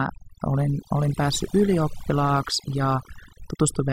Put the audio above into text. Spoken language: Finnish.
olin, olin päässyt ylioppilaaksi ja tutustui vielä